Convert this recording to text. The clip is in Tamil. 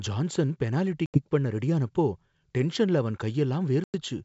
ஜான்சன் பெனாலிட்டி கிக் பண்ண ரெடியானப்போ டென்ஷன்ல அவன் கையெல்லாம் வேர்த்துச்சு.